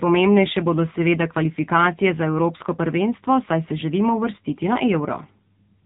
pomembnejše bodo seveda kvalifikacije za evropsko prvenstvo, saj se želimo uvrstiti na Euro.